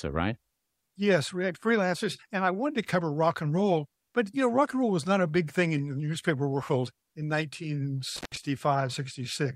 right? Yes, freelancers, and I wanted to cover rock and roll but, you know, rock and roll was not a big thing in the newspaper world in 1965, 66.